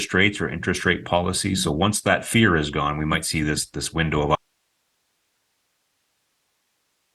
rates or interest rate policy. So once that fear is gone, we might see this this window of